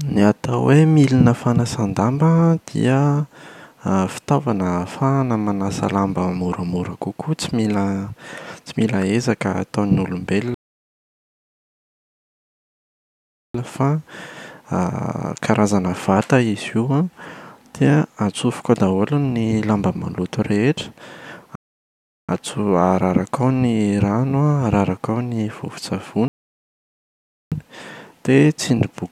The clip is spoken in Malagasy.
Ny atao hoe milina fanasan-damba dia fitaovana ahafahana manasa lamba moramora kokoa, tsy mila tsy mila ezaka ataon’olombelona fa karazana vata izy io dia atsofoka ao daholo ny lamba rehetra. atso- araraka ao ny rano an, araraka ao ny vovon-tsavony dia tsindry